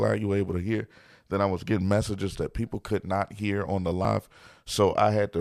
glad you were able to hear. Then I was getting messages that people could not hear on the live. So I had to